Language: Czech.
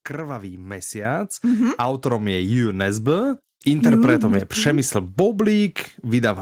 Krvavý mesiac, mm-hmm. autorom je Ju Nesbe, interpretom mhm. je Přemysl Boblík, vydávajú